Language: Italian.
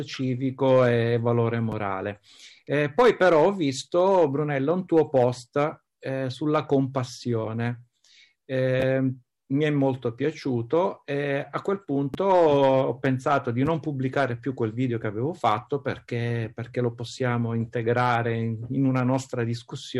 civico e valore morale. Eh, poi però ho visto, Brunella, un tuo post eh, sulla compassione. Eh, mi è molto piaciuto e a quel punto ho pensato di non pubblicare più quel video che avevo fatto perché, perché lo possiamo integrare in, in, una nostra discussione